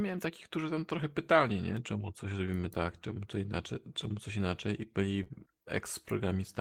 miałem takich, którzy tam trochę pytali, nie? Czemu coś robimy tak, czemu coś inaczej, czemu coś inaczej i byli eks-programistami,